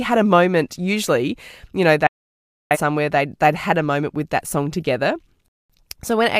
had a moment. Usually, you know, they'd somewhere. They'd they'd had a moment with that song together. So when it